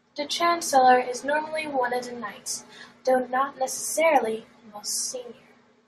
The Chancellor is normally one of the knights, though not necessarily the most senior.